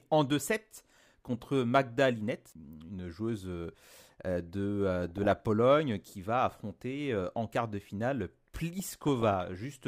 en 2-7 contre Magda Linette, une joueuse de, de la Pologne qui va affronter en quart de finale va Juste